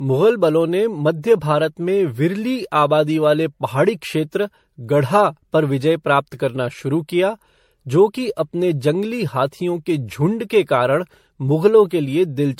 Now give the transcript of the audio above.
मुगल बलों ने मध्य भारत में विरली आबादी वाले पहाड़ी क्षेत्र गढ़ा पर विजय प्राप्त करना शुरू किया, जो कि अपने जंगली हाथियों के झुंड के कारण मुग़लों के लिए